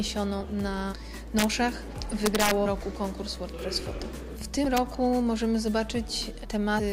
niesioną na noszach wygrało roku konkurs WordPress Photo. W tym roku możemy zobaczyć tematy